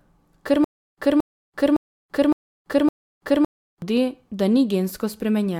Krma tudi, da ni gensko spremenjena.